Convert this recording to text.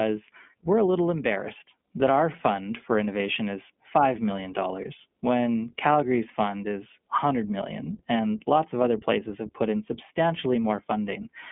we're a little embarrassed that our fund for innovation is $5 million when Calgary's fund is 100 million and lots of other places have put in substantially more funding